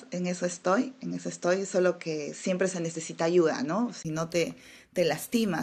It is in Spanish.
en eso estoy, en eso estoy, solo que siempre se necesita ayuda, ¿no? Si no te, te lastimas.